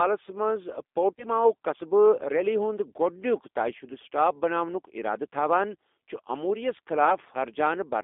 منٛز پورٹیماوُک قصبہٕ، ریلی ہُنٛد گۄڈٕنیُک طے شُدٕ سٹاپ بناونُک ارادٕ تھاوان، چھُ اموری یَس خلاف ہرجانہٕ